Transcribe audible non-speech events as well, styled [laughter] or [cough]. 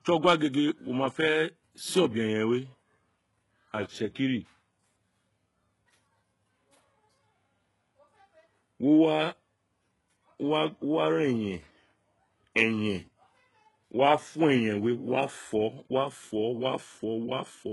tsogun gege wo ma fe se obeyen we [unintelligible] itsekiri [noise] wo wa wo wa ra eyen eyen [noise] wa fo eyen we wo wa fo wa fo wa fo wa